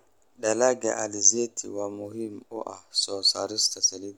Dalagga alizeti waa muhiim u ah soo saarista saliidda.